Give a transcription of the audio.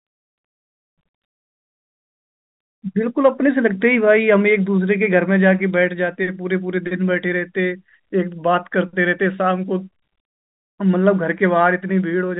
बिल्कुल अपने से लगते ही भाई हम एक दूसरे के घर में जाके बैठ जाते पूरे पूरे दिन बैठे रहते एक बात करते रहते शाम को मतलब घर के बाहर इतनी भीड़ हो